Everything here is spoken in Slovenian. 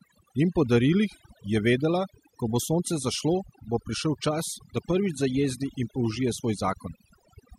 In po darilih, je vedela, ko bo sonce zašlo, bo prišel čas, da prvič zajezdi in použije svoj zakon.